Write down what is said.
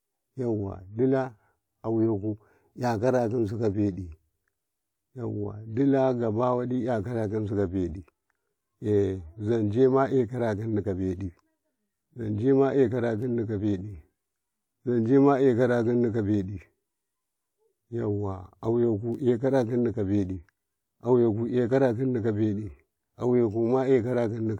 shikenan sai kabeɗi shiɗi ko shiɗa ko nazaw zawama nade to agisu agisu nane lafiyasu naana sunakya sheken yawa nannasikaye to dala mewadi nada nada